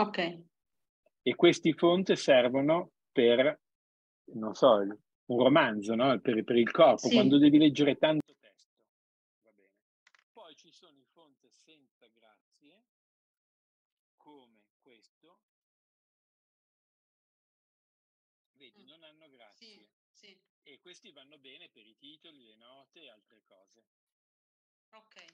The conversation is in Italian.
Ok. E questi font servono per, non so, un romanzo no? per, per, il corpo, sì. quando devi leggere tanto testo, va bene. Poi ci sono i font senza grazie, come questo. Vedi, mm. non hanno grazie. Sì, sì. E questi vanno bene per i titoli, le note e altre cose. Ok.